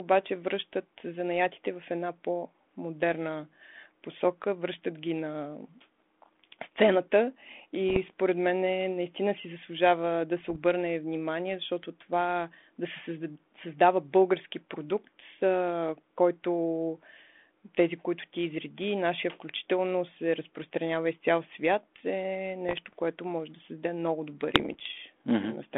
обаче връщат занаятите в една по-модерна посока, връщат ги на сцената и според мен наистина си заслужава да се обърне внимание, защото това да се създава български продукт, който тези, които ти изреди, нашия включително се разпространява из цял свят, е нещо, което може да създаде много добър имидж mm-hmm. на